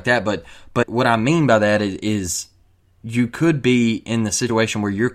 that. But but what I mean by that is, is you could be in the situation where your